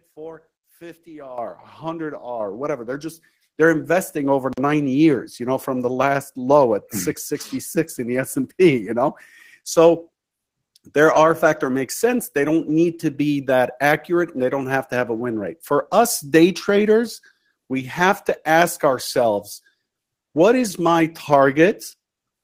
for 50R, 100R, whatever. They're just, they're investing over nine years, you know, from the last low at hmm. 666 in the S&P, you know. So their R factor makes sense. They don't need to be that accurate and they don't have to have a win rate. For us day traders, we have to ask ourselves what is my target